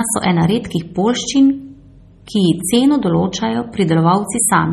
so ena redkih poljščin, ki ji ceno določajo pridelovalci sami.